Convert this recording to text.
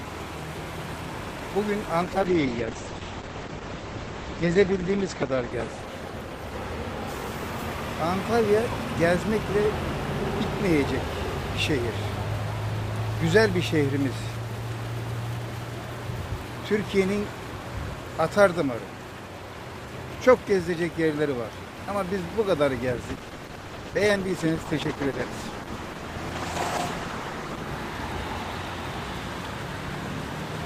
Bugün Antalya'yı gezdik. Gezebildiğimiz kadar gezdik. Antalya gezmekle bitmeyecek bir şehir. Güzel bir şehrimiz. Türkiye'nin atar Çok gezilecek yerleri var. Ama biz bu kadar gezdik. Beğendiyseniz teşekkür ederiz.